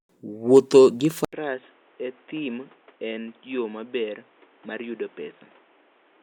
Wuoth gi Faras e thim en yo maber mar yudo pesa.